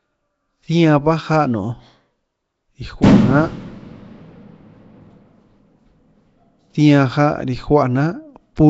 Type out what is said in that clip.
zianã paâ jáhã nonê, iã juáhã jnanhà zianã jáhã riã juáhã jnanhà